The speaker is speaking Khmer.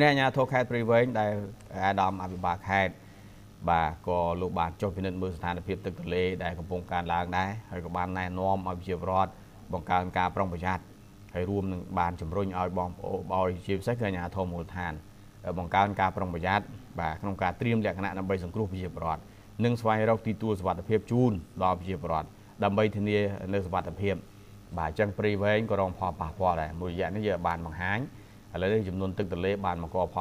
នេះអាជ្ញាធរខេត្តព្រៃវែងដែលអាដាមអភិបាលខេត្តបាទក៏លោកបានចុះពិនិត្យមើលស្ថានភាពទឹកទន្លេដែលកំពុងកើនឡើងដែរហើយក៏បានណែនាំឲ្យប្រជាពលរដ្ឋបង្កើនការប្រុងប្រយ័ត្នហើយរួមនឹងបានជំរុញឲ្យបងប្អូនឲ្យជាពិសេសគឺអាជ្ញាធរមូលដ្ឋាន បង្កើនការប្រុងប្រយ័ត្នបាទក្នុងការត្រៀមលក្ខណៈដើម្បីសង្គ្រោះប្រជាពលរដ្ឋនិងស្វែងរកទីទួលសុវត្ថិភាពជូនដល់ប្រជាពលរដ្ឋដើម្បីធានានៅសុវត្ថិភាពបាទអញ្ចឹងព្រៃវែងក៏រងផលប៉ះពាល់ដែរមួយរយៈនេះយើងបានបង្ហាញឥឡូវនេះចំនួនទឹកទន្លេបានមកកផ